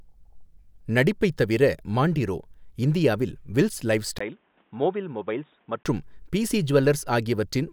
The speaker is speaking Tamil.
நடிப்பைத் தவிர, மான்டிரோ இந்தியாவில் வில்ஸ் லைஃப்ஸ்டைல், மோவில் மொபைல்ஸ் மற்றும் பிசி ஜுவல்லர்ஸ் ஆகியவற்றின்